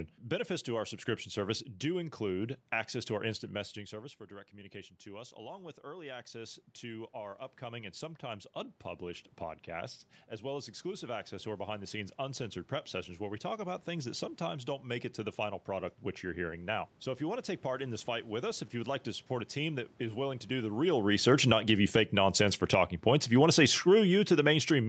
Benefits to our subscription service do include access to our instant messaging service for direct communication to us, along with early access to our upcoming and sometimes unpublished podcasts, as well as exclusive access to our behind the scenes uncensored prep sessions where we talk about things that sometimes don't make it to the final product, which you're hearing now. So if you want to take part in this fight with us, if you would like to support a team that is willing willing to do the real research and not give you fake nonsense for talking points. If you want to say screw you to the mainstream media,